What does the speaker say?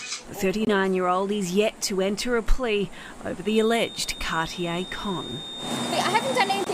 The 39 year old is yet to enter a plea over the alleged Cartier con. I haven't done anything